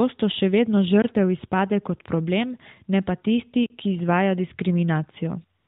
še vedno žrtev izpade kot problem, ne pa tisti, ki izvaja diskriminacijo.